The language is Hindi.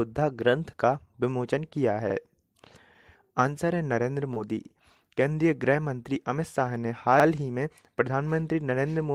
योद्धा ग्रंथ का विमोचन किया है आंसर है नरेंद्र मोदी केंद्रीय गृह मंत्री अमित शाह ने हाल ही में प्रधानमंत्री नरेंद्र